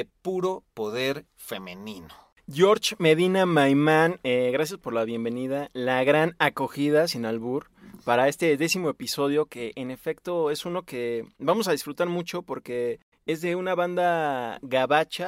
puro poder femenino. George Medina Maimán, eh, gracias por la bienvenida, la gran acogida sin albur para este décimo episodio que en efecto es uno que vamos a disfrutar mucho porque es de una banda gabacha